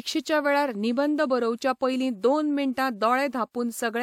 परिक्षेच्या वेळार निबंद बरोवच्या पयलीं दोन मिण्टां दोळे धांपून सगळें